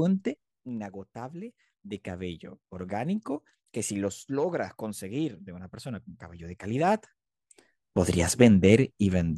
fuente inagotable de cabello orgánico que si los logras conseguir de una persona con cabello de calidad, podrías vender y vender